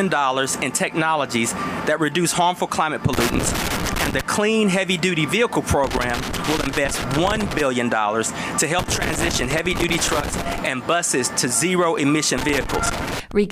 in technologies that reduce harmful climate pollutants and the Clean Heavy Duty Vehicle Program will invest $1 billion to help transition heavy duty trucks and buses to zero emission vehicles. Regan